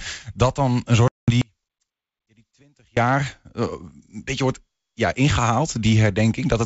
dat dan een soort die, jaar een beetje wordt ja, ingehaald, die herdenking? Dat het